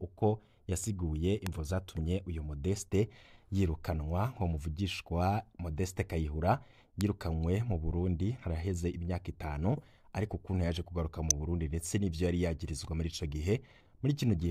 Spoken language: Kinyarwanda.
uko yasiguye imvo zatumye uyu modeste yirukanwa uwo muvugishwa Modeste Kayihura yirukanywe mu Burundi haraheze imyaka itanu ariko ukuntu yaje kugaruka mu Burundi ndetse n'ibyo yari yagirizwa muri icyo gihe muri kino gihe